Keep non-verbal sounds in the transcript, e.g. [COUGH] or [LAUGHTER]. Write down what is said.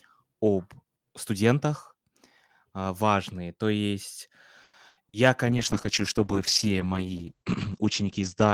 об студентах а, важные, то есть я, конечно, хочу, чтобы все мои [CLEARS THROAT] ученики